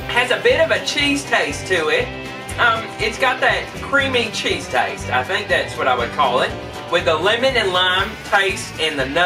has a bit of a cheese taste to it. Um, it's got that creamy cheese taste, I think that's what I would call it, with the lemon and lime taste and the